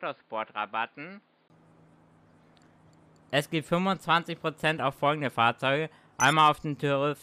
Motorsport Rabatten. Es gibt 25% auf folgende Fahrzeuge. Einmal auf den Türif